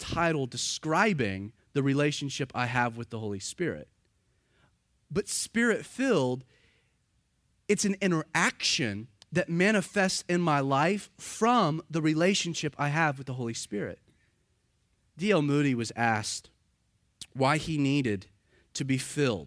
title describing the relationship I have with the Holy Spirit. But spirit filled, it's an interaction that manifests in my life from the relationship I have with the Holy Spirit. D.L. Moody was asked why he needed to be filled